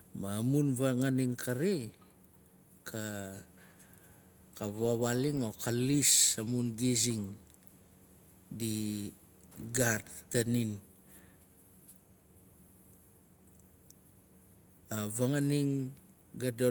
Amun fanganing kari. ka vawaaling o lis amun gizing, o igaat tanin. A vanganing ga